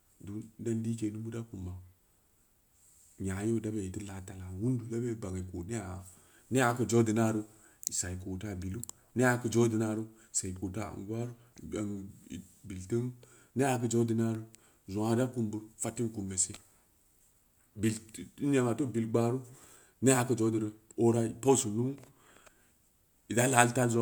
don ne like numu da kum ba nya yerda adda ben teu laah tala wundu inda ben bangi ko ne'a ne'a keu jaudi naru i sa'i kota bilu- nea keu jaudi naru sa'i ko taranguwa ru bil ting'uu ne'a keu jaudi naru zeng aa da kum deu fatin kumbe se bid teu in ema teu bil gbaaru ne'a keu jaudiru ora pausin numu ida laah tal